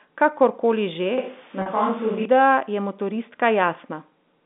Kakor koli že, na koncu videa je motoristka jasna.